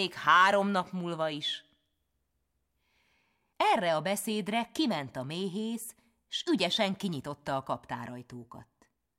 három nap múlva is, erre a beszédre kiment a méhész, s ügyesen kinyitotta a kaptárajtókat.